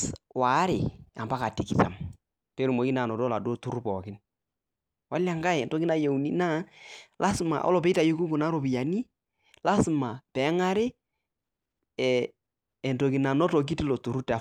oare ompaka tikitam petumoki naa anoto eladuo turrur pookin. Ore enkae toki nayeuni naa lasima ore peitayoki kuna iropiyiani, lasima peeng'ari entoki nanotoki teiko turrur